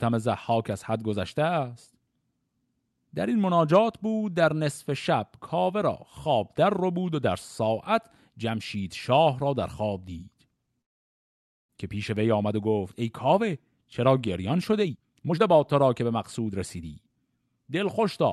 ستم زحاک از حد گذشته است در این مناجات بود در نصف شب کاوه را خواب در رو بود و در ساعت جمشید شاه را در خواب دید که پیش وی آمد و گفت ای کاوه چرا گریان شده ای؟ مژده با تو که به مقصود رسیدی دل خوش